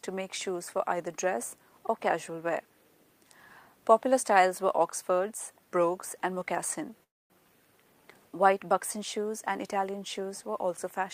to make shoes for either dress or casual wear. Popular styles were Oxfords, brogues and mocassin. White buxom shoes and Italian shoes were also